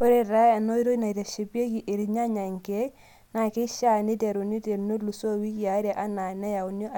Ore taa ena oitoi naiteshepiki irnyanya nkeek, naa keishaa neiteruni tenelusoo iwikii are anaa nayauni